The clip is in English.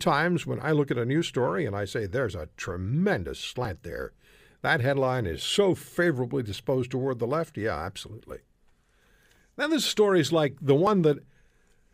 times when I look at a news story and I say, there's a tremendous slant there that headline is so favorably disposed toward the left. Yeah, absolutely. Then there's stories like the one that,